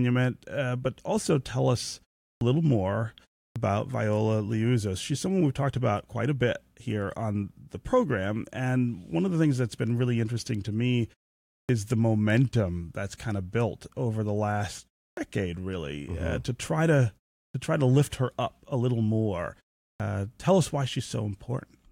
monument, uh, but also tell us little more about Viola Liuzzo. She's someone we've talked about quite a bit here on the program. And one of the things that's been really interesting to me is the momentum that's kind of built over the last decade, really, uh, mm-hmm. uh, to try to to try to lift her up a little more. Uh, tell us why she's so important.